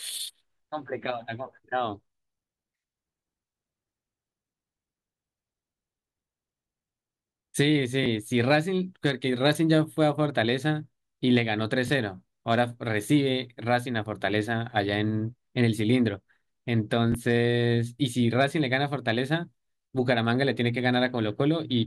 complicado, está complicado. Sí, sí, si Racing, porque Racing ya fue a Fortaleza y le ganó tres cero. Ahora recibe Racing a Fortaleza allá en, en el cilindro. Entonces, y si Racing le gana a Fortaleza, Bucaramanga le tiene que ganar a Colo-Colo y